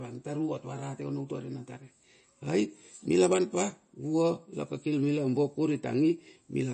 avang, tar uot va rate ono utua re na tare. Ai milavan pa vua la kakil mila ambuakur itang, mila